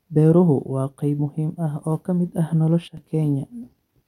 Beeruhu waa qayb muhiim ah oo ka mid ah nolosha Kenya.